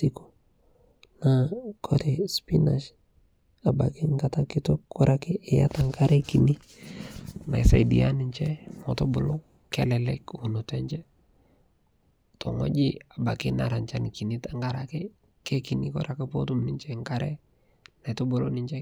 siku naaku kore sipinaash abaki nkaata kitook kore ake eiyeta nkaare nkitii naisaidia ninchee meetubuluu. Kelelek eunotoo enchee too ng'ojii abaki naara lchaan kitii tang'araki kekinii. Ore ake pee otum ninchee nkaare naitubulu ninchee